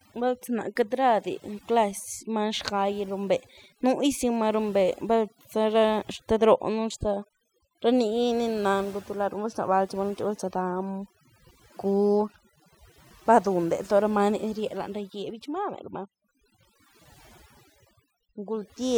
Val za na queity rá di clazy many xgá gy runbéh, nuyzy ma riunbé, val za ra xtad-róh nu’. xtad, ranii ni nanrú tu lá rama, val za ná vá valdëzima, val za dam, gur, bëduhndë, doó ra many ni rýe lany ra gýee’h, bytxy máme ramá, ngul-tye,